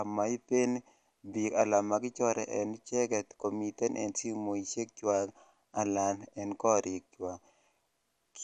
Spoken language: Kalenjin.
makichoreen rapisheek komitei eng simosheek kwaak